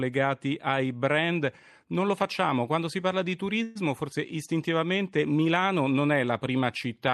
legati ai brand. Non lo facciamo. Quando si parla di turismo, forse istintivamente Milano non è la prima città